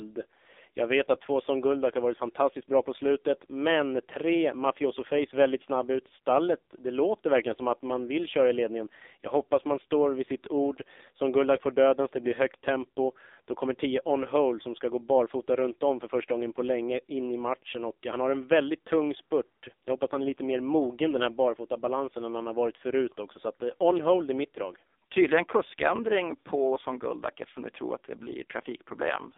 Jag vet att två som Guldak har varit fantastiskt bra på slutet, men tre Mafioso Face väldigt snabb ut. Stallet, det låter verkligen som att man vill köra i ledningen. Jag hoppas man står vid sitt ord. Som Guldak får dödens, det blir högt tempo. Då kommer 10 On Hold som ska gå barfota runt om för första gången på länge in i matchen och han har en väldigt tung spurt. Jag hoppas han är lite mer mogen den här barfotabalansen än han har varit förut också. Så att eh, on hold i mitt drag. Tydligen kuskändring på som Guldak eftersom vi tror att det blir trafikproblem.